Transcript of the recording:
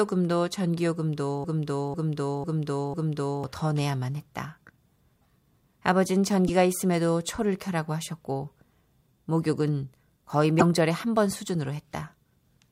요금도 전기 요금도 더 내야만 했다. 아버진 전기가 있음에도 초를 켜라고 하셨고 목욕은 거의 명절에 한 번 수준으로 했다.